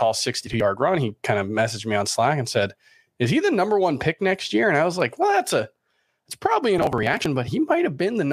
Hall's 62 yard run, he kind of messaged me on Slack and said, Is he the number one pick next year? And I was like, Well, that's a, it's probably an overreaction, but he might have been the